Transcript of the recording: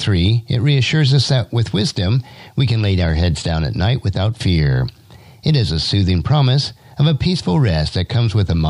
23, it reassures us that with wisdom, we can lay our heads down at night without fear. It is a soothing promise of a peaceful rest that comes with a